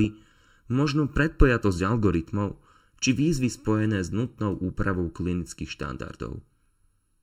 možnú predpojatosť algoritmov či výzvy spojené s nutnou úpravou klinických štandardov.